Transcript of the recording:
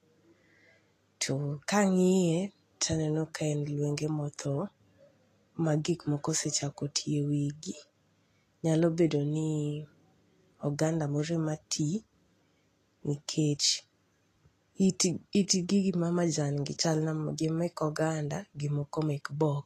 To ka ang'iye to aneno ka en lwenge ma otho ma gik moko osechako ti e wi gi. Nyalo bedo ni oganda moro ema ti, nikech, it, it gigi ma majan gi chal na gi mek oganda, gi moko mek bo